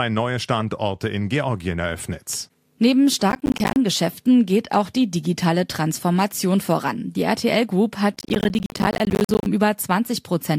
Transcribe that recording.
neue Standorte in Georgien eröffnet. Neben starken Kerngeschäften geht auch die digitale Transformation voran. Die RTL Group hat ihre Digitalerlöse um über 20 Prozent